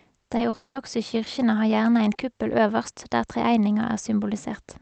Dei ortodokse kyrkjene har gjerne ein kuppel øverst, der treeininga er symbolisert.